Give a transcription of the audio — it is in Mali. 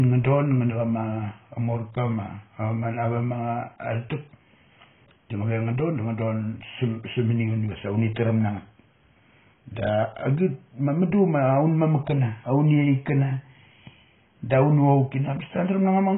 don nga na chama amorka ma nga dom sum, summni un divasa uni taram i vasa uni taram nangeth. Da agit ma mudu ma aun mamuk kana, aunichaik kana da aun noch kan na dabes ta drem